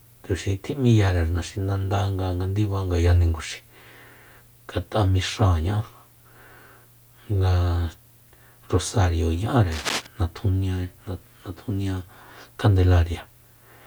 Tuxi tjim'iyare naxinanda nga ngandiba ngaya ninguxi ngat'a mixáa ña'á nga rosario ña'are natjunia- na- natjunia kandelaria